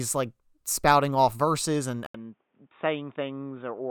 he's like spouting off verses and and saying things or, or